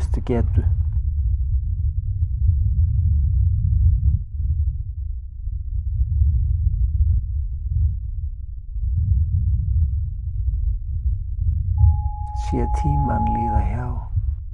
bestu getu. sé tíman líða hjá